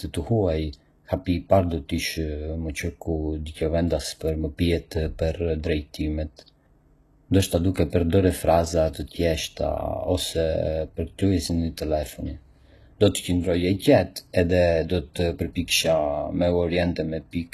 të huaj, hapi i parë do të ishte me kërku dikë vendas për me pyet për drejtimet, ndoshta duke përdorë fraza të thjeshta ose përkthyesin në telefon. Do të qëndroja i qetë edhe do të përpiqesha me u orientue me